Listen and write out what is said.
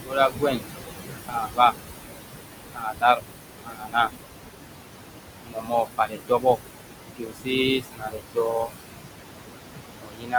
ora gweno ava atar ana mmo humo paretobho ruton se sana reto hoyina